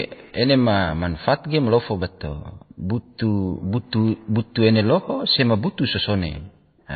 ene ma manfaat ge malofo bato, butu ene loho, sema butu so sone. a